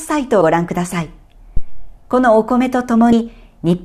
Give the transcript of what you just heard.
サイトご覧ください。このお米とともに日